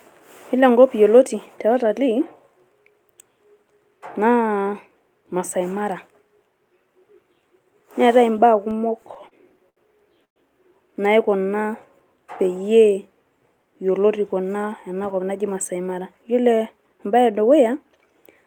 Yiolo enkop yioloti te utalii naa Maasai Mara. Neetai imbaa kumok naikuna peyie yioloti ena kop naji Maasai Mara. Yiolo embae e dukuya